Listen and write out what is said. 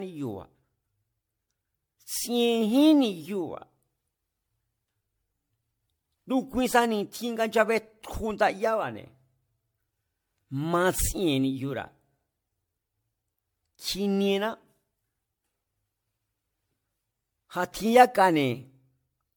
níyuba̱, tsi̱e̱njín ni̱yuba̱, tu̱ kuisa ni̱tjin nga nchabetju ndayába̱ matsi̱e̱n ni̱yura̱ kjiniená. A̱ tjin yákane̱